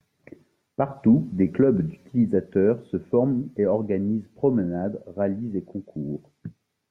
Partout, des clubs d'utilisateurs se forment et organisent promenades, rallye et concours.